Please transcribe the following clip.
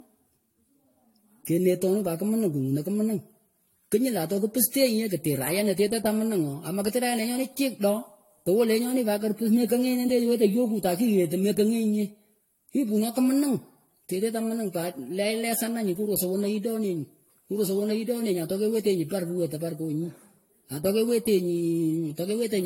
kenetonuh pat kmning kungunah kimning knyull atoh pistenyin kitirayan ateteh tah mninghooh amakatirayan lenyonih doh towahlenyonih pat karpus mekengenyey lendeh wetah yokuh takiyetuh mekengenyeh kipunoh kiming teteh tah mning pat leh lesanah nanyih kurosah wenah idonenyih kurosah wena idonenyih atokewetenyih par kiwetah par ngoh nyi atokewetenyiih atokewetenyih